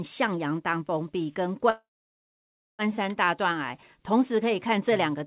向阳当崩壁跟关山大断崖，同时可以看这两个